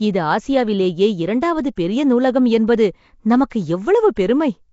இது ஆசியாவிலேயே இரண்டாவது பெரிய நூலகம் என்பது நமக்கு எவ்வளவு பெருமை.